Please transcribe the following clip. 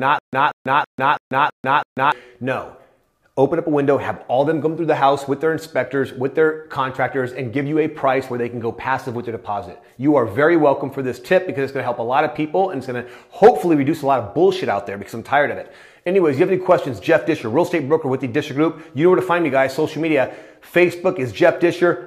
No, open up a window, have all them come through the house with their inspectors, with their contractors, and give you a price where they can go passive with their deposit. You are very welcome for this tip because it's gonna help a lot of people and it's gonna hopefully reduce a lot of bullshit out there because I'm tired of it. Anyways, you have any questions, Jeff Discher, real estate broker with the Discher Group. You know where to find me, guys. Social media, Facebook is Jeff Discher.